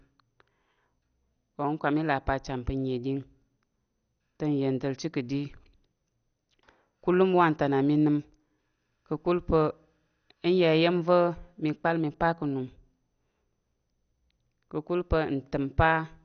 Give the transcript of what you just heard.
mi wong pa̱ mi la pa̱ a cham pa̱ nəɗing te nyəndəl chi ka̱ ɗi: kulum wanta na mi nəm ka̱kul pa̱ nya iya̱m va̱ mi kpal mi pa̱ ka̱ nung ka̱kul pa̱ ntəm pa̱